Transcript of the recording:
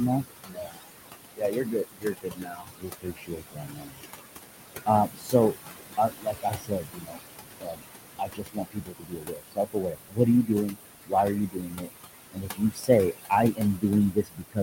now. Yeah, yeah, you're good. You're good now. We appreciate that, man. Um, so, uh, like I said, you know, um, I just want people to be aware, self aware. What are you doing? Why are you doing it? And if you say, I am doing this because I